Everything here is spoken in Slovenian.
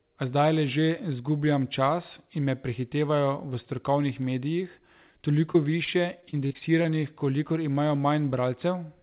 A zdajle že zgubljam čas in me prehitevajo v strokovnih medijih, toliko višje indeksiranih, kolikor imajo manj bralcev?